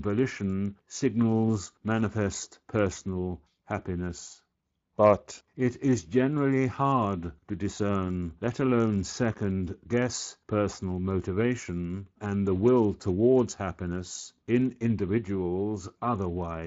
volition signals manifest personal happiness. But it is generally hard to discern, let alone second guess, personal motivation and the will towards happiness in individuals otherwise